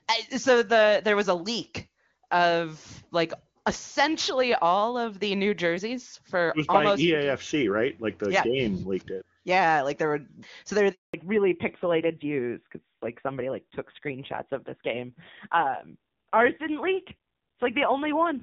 So the there was a leak of like essentially all of the new jerseys for it was almost by EAFC, right? Like the yeah. game leaked it. Yeah, like there were so there were like really pixelated views because like somebody like took screenshots of this game. Um, ours didn't leak. It's like the only one.